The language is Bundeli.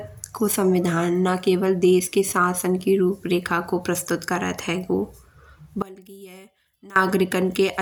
को संविधान ना केवल देश के शासन के रूप रेखा को प्रस्तुत करत हैगो। बल्कि यह नागरिकन के